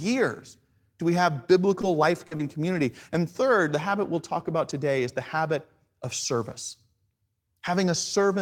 years? Do we have biblical, life giving community? And third, the habit we'll talk about today is the habit of service, having a servant's